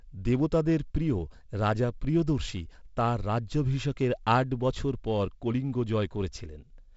দেবতাদের প্রিয়, রাজা প্রিয়দর্শী, তাঁর রাজ্যাভিষেকের আট বছর পর কলিঙ্গ জয় করেছিলেন।